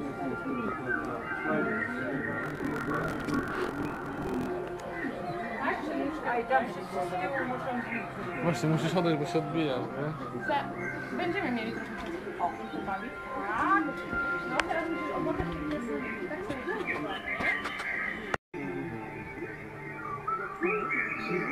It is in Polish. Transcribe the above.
Właśnie, musisz odejść, bo się odbija. Nie? Będziemy mieli trochę czasu. O, bawić. Tak. No, teraz musisz obłąkać tak sobie.